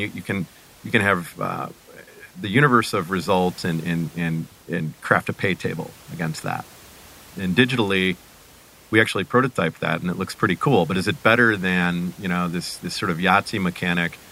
you you can you can have uh, the universe of results and and and and craft a pay table against that. And digitally, we actually prototyped that and it looks pretty cool. But is it better than you know this this sort of Yahtzee mechanic?